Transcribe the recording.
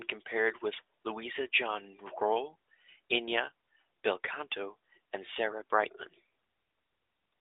compared with Louisa John-Kroll, Enya, Bel Canto, and Sarah Brightman.